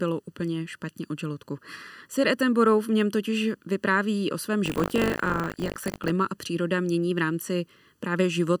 bylo úplně špatně od žaludku. Sir Attenborough v něm totiž vypráví o svém životě a jak se klima a příroda mění v rámci právě života